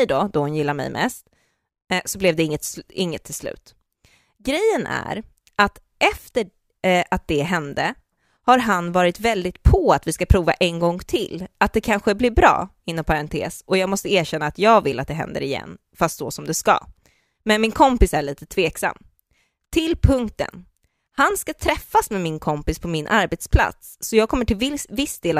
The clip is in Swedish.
då, då hon gillar mig mest, eh, så blev det inget, inget till slut. Grejen är att efter eh, att det hände har han varit väldigt på att vi ska prova en gång till, att det kanske blir bra, inom parentes, och jag måste erkänna att jag vill att det händer igen, fast så som det ska. Men min kompis är lite tveksam. Till punkten han ska träffas med min kompis på min arbetsplats, så jag kommer till viss, viss del